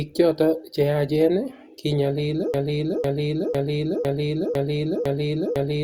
choto cheyachen kinyalil,